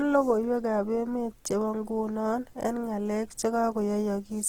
logoywekab emet chebo nguno eng ngalek chegagoyoogiis